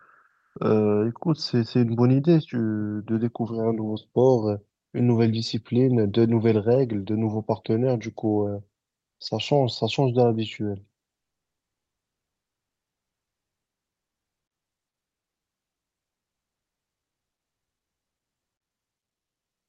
Euh, écoute, c'est c'est une bonne idée si tu, de découvrir un nouveau sport, euh, une nouvelle discipline, de nouvelles règles, de nouveaux partenaires. Du coup, euh, ça change, ça change de l'habituel.